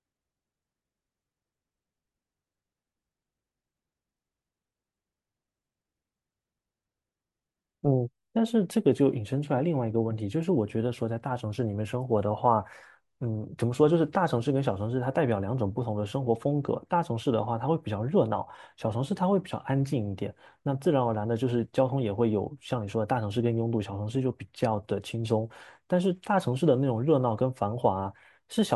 嗯，但是这个就引申出来另外一个问题，就是我觉得说在大城市里面生活的话，嗯，怎么说，就是大城市跟小城市它代表两种不同的生活风格。大城市的话，它会比较热闹，小城市它会比较安静一点。那自然而然的，就是交通也会有像你说的大城市更拥堵，小城市就比较的轻松。但是大城市的那种热闹跟繁华啊是小